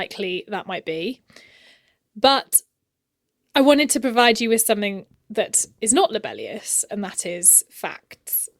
unlikely that might be. But I wanted to provide you with something that is not libellous, and that is facts.